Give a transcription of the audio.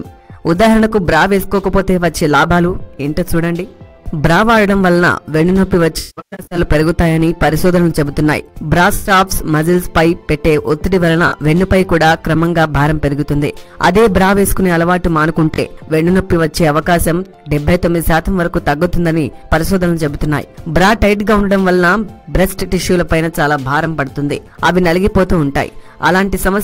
ఉదాహరణకు బ్రా వేసుకోకపోతే వచ్చే లాభాలు ఏంటో చూడండి బ్రా వాడడం వలన వెన్నునొప్పి వచ్చే అవకాశాలు పెరుగుతాయని పరిశోధనలు చెబుతున్నాయి బ్రా స్టాప్స్ మజిల్స్ పై పెట్టే ఒత్తిడి వలన వెన్నుపై కూడా క్రమంగా భారం పెరుగుతుంది అదే బ్రా వేసుకునే అలవాటు మానుకుంటే వెన్నునొప్పి వచ్చే అవకాశం డెబ్బై తొమ్మిది శాతం వరకు తగ్గుతుందని పరిశోధనలు చెబుతున్నాయి బ్రా టైట్ గా ఉండడం వలన బ్రెస్ట్ టిష్యూల పైన చాలా భారం పడుతుంది అవి నలిగిపోతూ ఉంటాయి అలాంటి సమస్యల